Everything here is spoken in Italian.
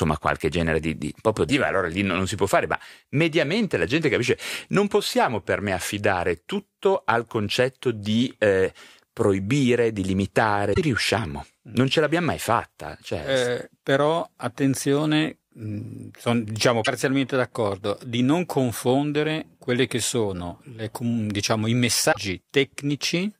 insomma qualche genere di, di, proprio cognitiva, allora lì non, non si può fare, ma mediamente la gente capisce, non possiamo per me affidare tutto al concetto di eh, proibire, di limitare, riusciamo, mm. non ce l'abbiamo mai fatta. Cioè. Eh, però attenzione, mm, sono diciamo, parzialmente d'accordo, di non confondere quelli che sono le, diciamo, i messaggi tecnici